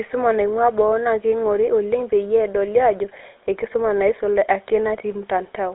enkisuma naing'ua boo, na keing'ori olen' peyie edoli ajo enkisuma naisul ake natii mtandao.